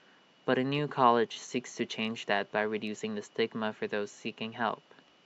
but A new college seeks to change that by reducing the stigma for those seeking help